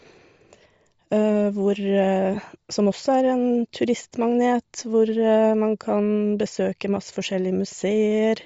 hvor Som også er en turistmagnet, hvor man kan besøke masse forskjellige museer.